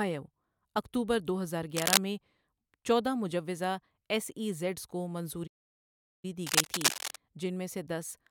Ohio اکتوبر دو ہزار گیارہ میں، چودہ مجوزہ ایس ای زیڈس کو منظوری دی گئی تھی، جن میں سے دس